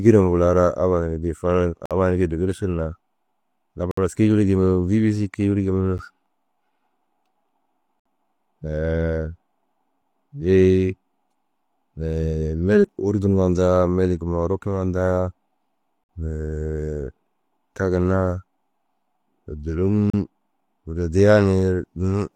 dîgirem gora na abba gii fora ni abba nuruu gii diginisiruu lar labara kîyuurig ni bîbisii kîyuurigi ni nii melik wôrdi ŋa nda melik moburuka ŋa nda ta ginna odu ônum rodiyaa nii duro